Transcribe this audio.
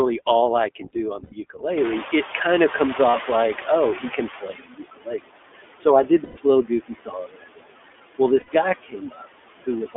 all I can do on ukulele, it kind of comes off like, oh, he can play the ukulele. So I did this little goofy song and I did this. Well, this guy came up who was